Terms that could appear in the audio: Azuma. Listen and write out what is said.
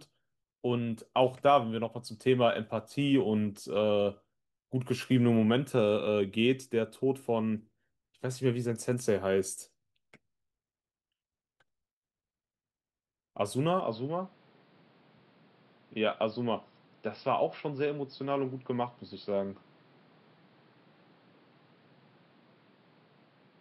Und auch da, wenn wir nochmal zum Thema Empathie und äh, gut geschriebene Momente äh, geht, der Tod von, ich weiß nicht mehr, wie sein Sensei heißt. Asuna? Azuma? Ja, Azuma, das war auch schon sehr emotional und gut gemacht, muss ich sagen.